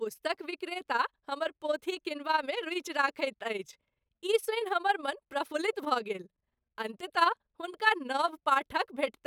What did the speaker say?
पुस्तक विक्रेता हमर पोथी किनबामे रूचि रखैत अछि, ई सुनि हमर मन प्रफुल्लित भऽ गेल। अन्ततः हुनका नव पाठक भेटतनि